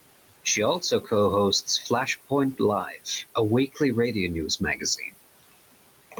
She also co-hosts "Flashpoint Live", a weekly radio news magazine.